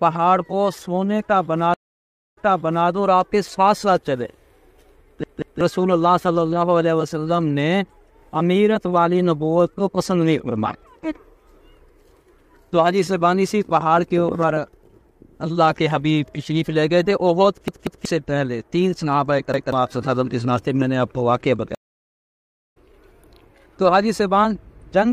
पहाड़ को सोने का बना दो और आपके साथ साथ चले लेकिन रसूल सल्लल्लाहु अलैहि वसल्लम ने अमीरत वाली नबूत को पसंद नहीं फरमाया तो इस बानी सी पहाड़ के ऊपर अल्लाह के हबीब शरीफ ले गए थे ओहद की जंग से पहले तीन सनाब कराम आप के नास्ते मैंने आपको वाक्य बताया तो हाजी सेबान जंग